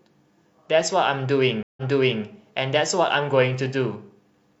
that's what I'm doing and that's what I'm going to do